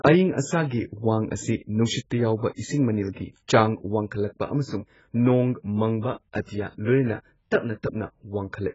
ꯑꯌꯤꯡ ꯑꯁꯥꯒꯤ ꯋꯥꯡ ꯑꯁꯤ ꯅꯨꯡꯁꯤꯠꯇ ꯌꯥꯎꯕ ꯏꯁꯤꯡ ꯃꯅꯤꯜꯒꯤ ꯆꯥꯡ ꯋꯥꯡꯈꯠꯂꯛꯄ ꯑꯃꯁꯨꯡ ꯅꯣꯡ ꯃꯪꯕ ꯑꯇꯤꯌꯥ ꯂꯣꯏꯅꯅ ꯇꯞꯅ ꯇꯞꯅ ꯋꯥꯡꯈꯠꯂꯛꯏ꯫